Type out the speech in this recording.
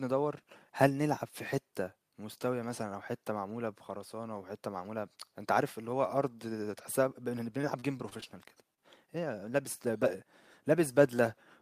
ندوّر هل نلعب في حتّة مستوية مثلًا أو حتّة معمولة بخرسانة وحتّة معمولة ب- أنت عارف اللي هو أرض تحسّها بن بنلعب game professional كده، هي لابس ب لابس بدلة